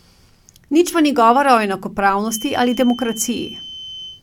Nič pa ni govora o enakopravnosti ali demokraciji.